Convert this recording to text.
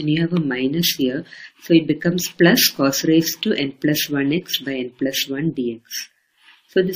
and you have a minus here so it becomes plus cos raised to n plus 1x by n plus 1 dx. So this